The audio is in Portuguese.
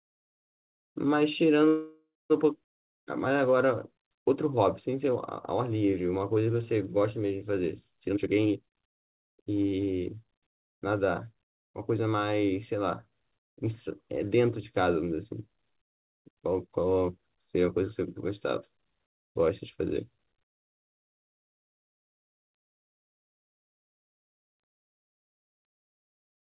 Mas tirando um pouco. Mas agora, outro hobby, sem ser ao ao ar livre, uma coisa que você gosta mesmo de fazer. Tirando videogame e nadar. Uma coisa mais, sei lá, ins- é dentro de casa, vamos dizer assim. Qual, qual seria a coisa que você gostava? Gosta de fazer?